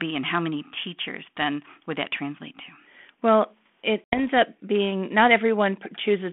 be, and how many teachers then would that translate to? Well, it ends up being not everyone chooses